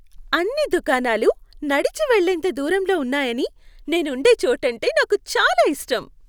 అన్ని దుకాణాలు నడిచి వెళ్ళేంత దూరంలో ఉన్నాయని నేను ఉండే చోటంటే నాకు చాలా ఇష్టం.